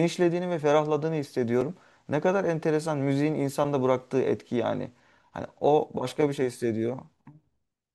genişlediğini ve ferahladığını hissediyorum. Ne kadar enteresan müziğin insanda bıraktığı etki yani. Hani o başka bir şey hissediyor.